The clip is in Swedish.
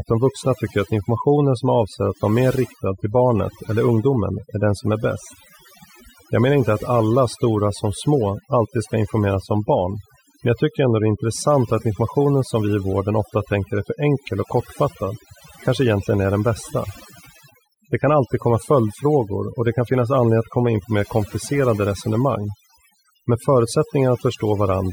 att de vuxna tycker att informationen som är avsedd att vara mer riktad till barnet eller ungdomen är den som är bäst. Jag menar inte att alla, stora som små, alltid ska informeras som barn. Men jag tycker ändå det är intressant att informationen som vi i vården ofta tänker är för enkel och kortfattad, kanske egentligen är den bästa. Det kan alltid komma följdfrågor och det kan finnas anledning att komma in på mer komplicerade resonemang. Med förutsättningen att förstå varandra